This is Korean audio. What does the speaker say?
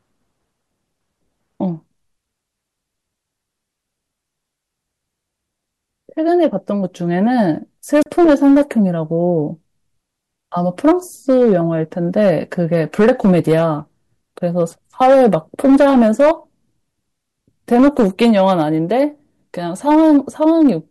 어. 최근에 봤던 것 중에는 슬픔의 삼각형이라고 아마 프랑스 영화일 텐데 그게 블랙 코미디야. 그래서 사회 막 풍자하면서 대놓고 웃긴 영화는 아닌데 그냥 상황 상황이